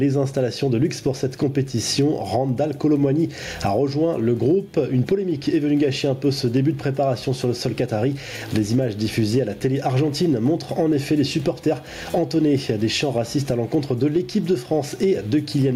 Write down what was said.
les installations de luxe pour cette compétition. Randall Colomani a rejoint le groupe. Une polémique est venue gâcher un peu ce début de préparation sur le sol qatari. Des images diffusées à la télé argentine montrent en effet les supporters entonner des chants racistes à l'encontre de l'équipe de France et de Kylian